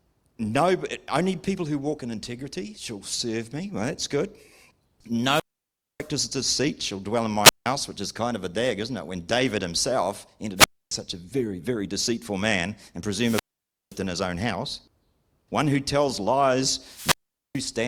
no, only people who walk in integrity shall serve me. Well, that's good. practices deceit shall dwell in my house, which is kind of a dag, isn't it? When David himself ended such a very, very deceitful man and in his own house. One who tells lies, stands,